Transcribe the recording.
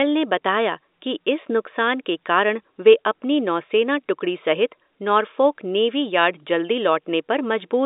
ने बताया कि इस नुकसान के कारण वे अपनी नौसेना टुकड़ी सहित नॉरफ़ॉक नेवी यार्ड जल्दी लौटने पर मजबूर